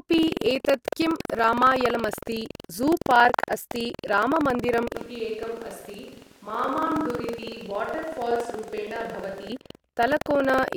एतद् किं रामायलमस्ति ज़ू पार्क् अस्ति राममन्दिरम् इति एकम् अस्ति मामाम्ण्डुरिति वाटर् ऴाल्स् रूपेण भवति तलकोन